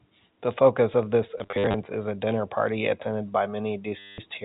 The focus of this appearance is a dinner party attended by many deceased